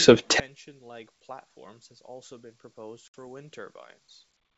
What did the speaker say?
of tension-leg platforms has also been proposed for wind turbines.